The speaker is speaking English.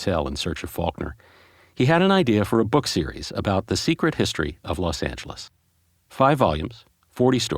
hotel in search of Faulkner, he had an idea for a book series about the secret history of Los Angeles. Five volumes, 40